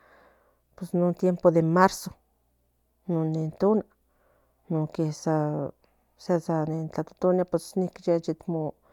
en marzo tlatlatotonia